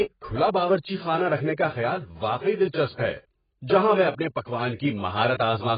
کھلا باورچی خانہ رکھنے کا خیال واقعی دلچسپ ہے جہاں میں اپنے پکوان کی مہارت آزما